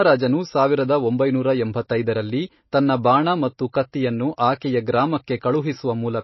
ಮಹಾರಾಜನು ಸಾವಿರದ ಒಂಬೈನೂರ ಎಂಬೈತ್ತದರಲ್ಲಿ, ತನ್ನ ಬಾಣ ಮತ್ತು ಕತ್ತಿಯನ್ನು ಆಕೆಯ ಗ್ರಾಮಕ್ಕೆ ಕಳುಹಿಸುವ ಮೂಲಕ